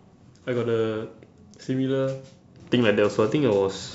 I got uh similar thing like that also I think I was